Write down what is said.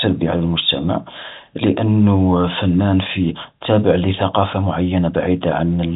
سلبي على المجتمع، لأنو فنان في تابع لثقافة معينة بعيدة عن